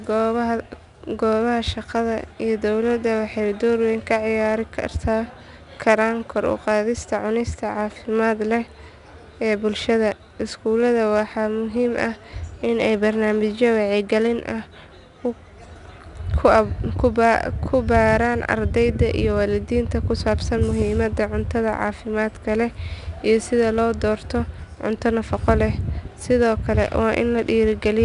goobaha shaqada iyo dowladda waxay door weyn ka ciyaari karaan kor u qaadista cunista caafimaadka leh ee bulshada. Iskuulada waxaa muhiim ah in ay barnaamijyo wacyigelin ah ku baraan ardayda iyo waalidiinta ku saabsan muhiimadda cuntada caafimaadka leh iyo sida loo doorto cunto nafaqo leh. Sidoo kale waa in la dhiirrigeliyaa